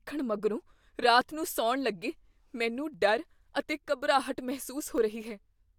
ਦੇਖਣ ਮਗਰੋਂ ਰਾਤ ਨੂੰ ਸੌਣ ਲੱਗੇ ਮੈਨੂੰ ਡਰ ਅਤੇ ਘਬਰਾਹਟ ਮਹਿਸੂਸ ਹੋ ਰਹੀ ਹੈ ।